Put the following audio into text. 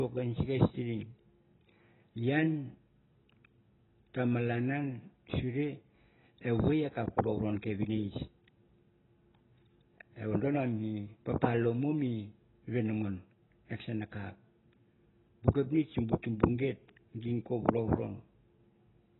ie kap no vovodon ke venis. e vadon mi paplo mi venangon. ek sen a kup bu kepnitch sim bu tumbu git no vedonedon.